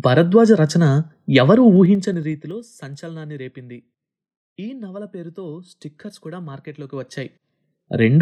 భరద్వాజ రచన ఎవరు ఊహించని రీతిలో సంచలనాన్ని రేపింది ఈ నవల పేరుతో స్టిక్కర్స్ కూడా మార్కెట్లోకి వచ్చాయి రెండు